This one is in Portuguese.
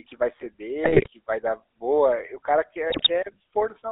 que vai ceder, que vai dar boa. E O cara quer, quer forçar